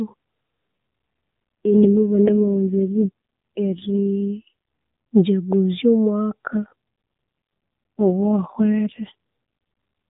inomo baanamaghunza erib erii jaguzya omwaka owahwere